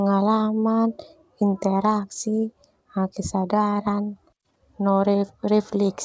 Pengalaman, interaksi, hal kesadaran no refleksi.